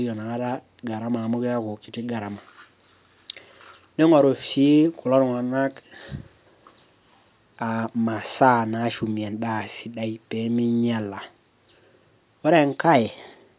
inakata garama, amu keeku kiti garama. imasaa naashumie edaa esidai pee ming'iala, ore enkae